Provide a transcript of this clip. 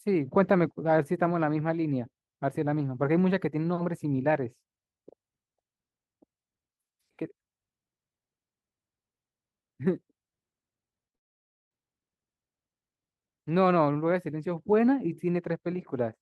Sí, cuéntame, a ver si estamos en la misma línea, a ver si es la misma, porque hay muchas que tienen nombres similares. que- No, no, Lugar de Silencio es buena y tiene tres películas.